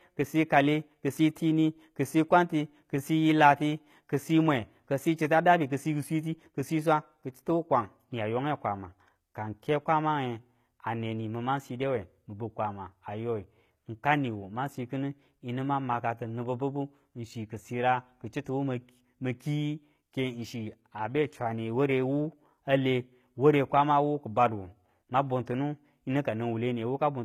kisi kali, kisi tini, kisi kwanti, kisi lati, kisi mwe kisi chita dabitu kisi kiswiti, kisi swang ti chitiwu kwang niya yonge ng kwama, ka ng ke kwamange a neni min mang sidewa kwama a yoi ng kau ni wu mang si kine mang makati nibu ng chi ki sira ki chitu ma mang ki keng chi a be swane ware wu a le ware kwama wu ki badu mang buntidu yinu kanan wuwule niye wu ka bunti